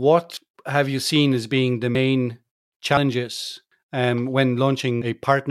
what have you seen as being the main challenges um, when launching a partner